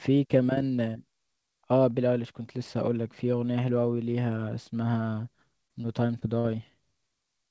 في كمان اه بيلي ايليش كنت لسه هقولك في أغنية حلوة أوي ليها اسمها No Time to Die